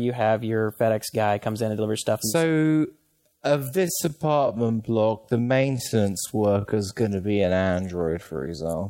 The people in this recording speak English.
you have your FedEx guy comes in and delivers stuff. And so of this apartment block, the maintenance worker is going to be an Android, for